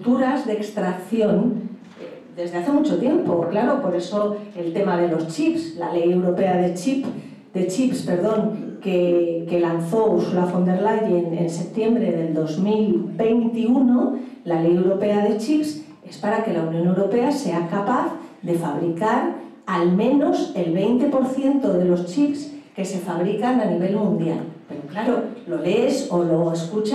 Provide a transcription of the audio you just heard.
de extracción eh, desde hace mucho tiempo, claro, por eso el tema de los chips, la ley europea de, chip, de chips perdón, que, que lanzó Ursula von der Leyen en septiembre del 2021, la ley europea de chips es para que la Unión Europea sea capaz de fabricar al menos el 20% de los chips que se fabrican a nivel mundial. Pero claro, lo lees o lo escuchas